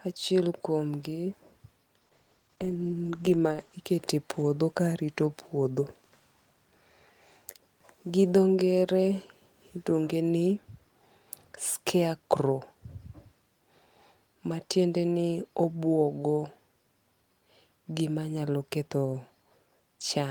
achiel kuom gi en gima ikete puodho karito puodho. Gi dho ngere iluonge ni scare crow. Matiende ni obuogo gima nyalo ketho cham.